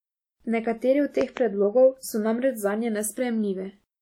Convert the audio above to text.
Nekateri od teh predlogov so namreč zanje nesprejemljivi.